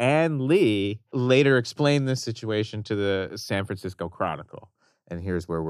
and Lee later explained this situation to the San Francisco Chronicle. And here's where we're